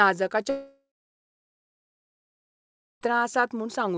नाजकाच्या आसात म्हूण सांगू